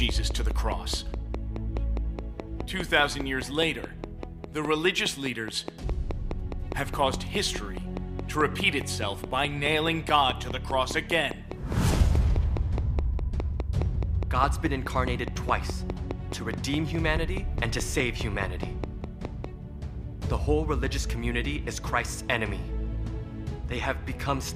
Jesus to the cross. 2,000 years later, the religious leaders have caused history to repeat itself by nailing God to the cross again. God's been incarnated twice to redeem humanity and to save humanity. The whole religious community is Christ's enemy. They have become